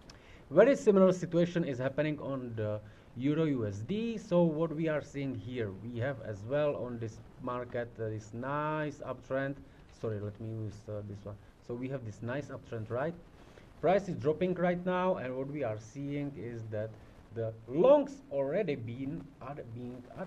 Very similar situation is happening on the Euro USD. So what we are seeing here, we have as well on this market uh, this nice uptrend. Sorry, let me use uh, this one. So we have this nice uptrend, right? Price is dropping right now and what we are seeing is that the longs already been added, being